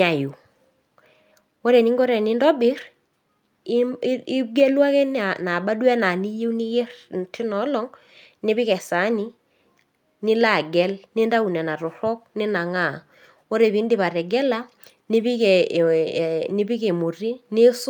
nyayo. Ore eninko tenintobirr igelu ake naaba duo enaa niyu niyierr tinoolong' nipik esaani niloagel, nintau nena torrok ninang'aa ore piindip ategela nipik ee emoti nisuj